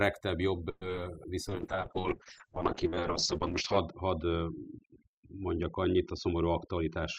korrektebb, jobb viszonytápol van akivel rosszabban. Most hadd had mondjak annyit a szomorú aktualitása,